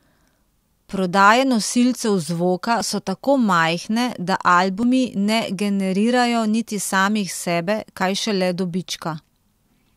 Prodaje nosilcev zvoka so tako majhne, da albumi ne generirajo niti samih sebe, kaj šele dobička.